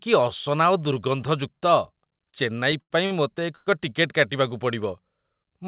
କି ଅସନା ଓ ଦୁର୍ଗନ୍ଧଯୁକ୍ତ! ଚେନ୍ନାଇ ପାଇଁ ମୋତେ ଏକ ଟିକେଟ୍‌ କାଟିବାକୁ ପଡ଼ିବ,